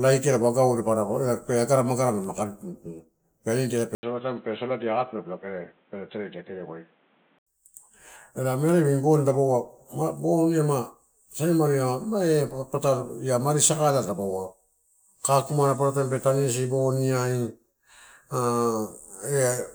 laiti taupe agaua pe agara agara agarama pe lama karatia pe anidia. Ela meda amini boni ine mapaua oh kee namari ia mari sakola dapaua, kakumana paparataim pe tanisi boniai ah